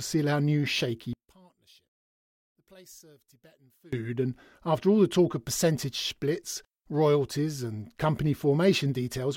seal our new shaky partnership. The place served Tibetan food, and after all the talk of percentage splits, royalties, and company formation details,